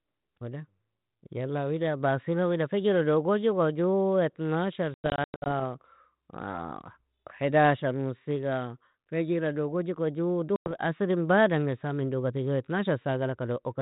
yala wida basila wida fajiru dogojikoga, ju اتناشر saaga حداش ونص ga fajira, dogoji koga ju duhur asrin badangsamin duga tigjiru, اتناشر saagalagka du_okka